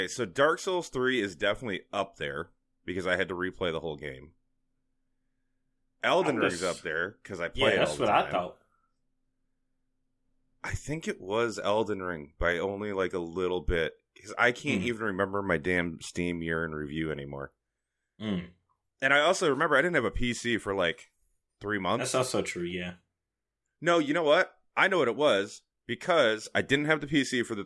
so Dark Souls 3 is definitely up there because I had to replay the whole game. Elden just, Ring's up there because I played. Yeah, that's what time. I thought. I think it was Elden Ring by only like a little bit because I can't mm. even remember my damn Steam year in review anymore. Mm. And I also remember I didn't have a PC for like three months. That's also true, yeah. No, you know what? I know what it was because I didn't have the PC for the